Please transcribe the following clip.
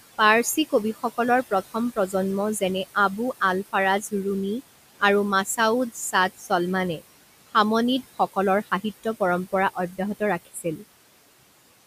পাৰ্ছী কবিসকলৰ প্ৰথম প্ৰজন্ম যেনে আবু আল ফাৰাজ ৰুণী আৰু মাছ'উদ চাদ ছলমানে সামনিদসকলৰ সাহিত্য পৰম্পৰা অব্যাহত ৰাখিছিল।